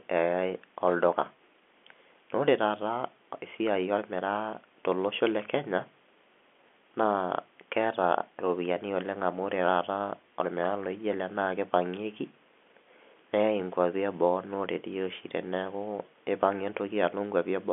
eyai olduka. Ore taata esiai ormiraa tolosho le Kenya, naa keeta iropiyiani oleng amu ore taata ormiraa laijo ele na kipang'ieki, neyai inkwapi eboo, nore dii oshi teneeku ipang'a entoki alo inkwapi eboo,